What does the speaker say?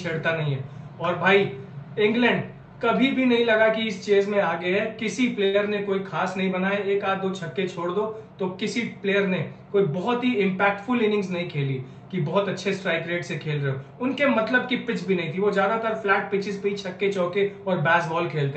छेड़ता नहीं है और भाई इंग्लैंड कभी भी नहीं लगा कि इस चेज में आगे है किसी प्लेयर ने कोई खास नहीं बनाए एक आध दो छक्के छोड़ दो तो किसी प्लेयर ने कोई बहुत ही इम्पैक्टफुल इनिंग्स नहीं खेली कि बहुत अच्छे स्ट्राइक रेट से खेल रहे हो उनके मतलब की पिच भी नहीं थी वो ज्यादातर फ्लैट पिचेस पे ही छक्के चौके और बैस बॉल खेलते